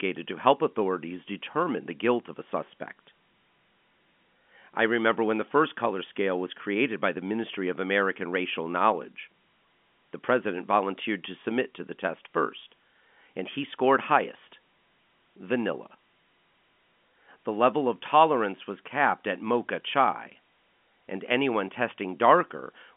to help authorities determine the guilt of a suspect. I remember when the first color scale was created by the Ministry of American Racial Knowledge. The president volunteered to submit to the test first, and he scored highest vanilla. The level of tolerance was capped at mocha chai, and anyone testing darker